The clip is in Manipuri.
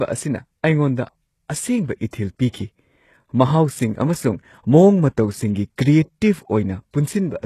ꯑꯁꯤꯅ ꯑꯩꯉꯣꯟꯗ ꯑꯁꯦꯡꯕ ꯏꯊꯤꯜ ꯄꯤꯈꯤ; ꯃꯍꯥꯎꯁꯤꯡ ꯑꯃꯁꯨꯡ ꯃꯑꯣꯡ-ꯃꯇꯧꯁꯤꯡꯒꯤ ꯀ꯭ꯔꯤꯑꯦꯇꯤꯚ ꯑꯣꯏꯅ ꯄꯨꯟꯁꯤꯟꯕ